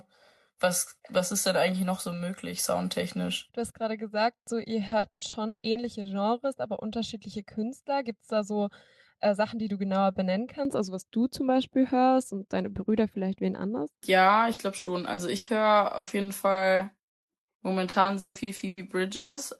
was, was ist denn eigentlich noch so möglich, soundtechnisch? Du hast gerade gesagt, so ihr hört schon ähnliche Genres, aber unterschiedliche Künstler. Gibt es da so äh, Sachen, die du genauer benennen kannst? Also was du zum Beispiel hörst und deine Brüder vielleicht wen anders? Ja, ich glaube schon. Also ich höre auf jeden Fall momentan sehr viel Phoebe Bridgers,